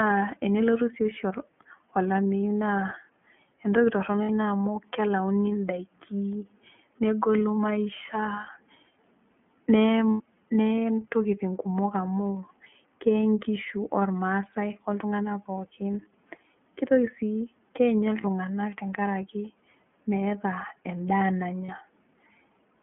naa enelotu sii oshi olameyu naa entoki torrono ina amu kelauni indaiki negolu maisha neye neye intokiting kumok amu keye inkishu ormasae oltung'anak pookin kitoki sii keye inye iltung'anak tenkaraki meeta endaa nanya